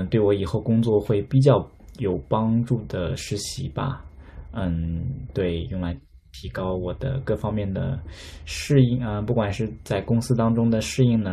对我以后工作会比较有帮助的实习吧。嗯，对，用来提高我的各方面的适应啊，不管是在公司当中的适应能